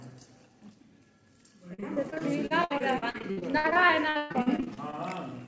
तो ढीला हो रहा है नारा है नारा